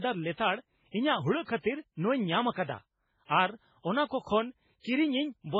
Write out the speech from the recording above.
order ᱞᱮᱛᱟᱲ ᱤᱧᱟᱹᱜ ᱦᱩᱲᱟᱹᱜ ᱠᱷᱟᱹᱛᱤᱨ ᱱᱚᱶᱟᱧ ᱧᱟᱢ ᱟᱠᱟᱫᱟ ᱟᱨ ᱚᱱᱟ ᱠᱚ ᱠᱷᱚᱱ ᱠᱤᱨᱤᱧ ᱤᱧ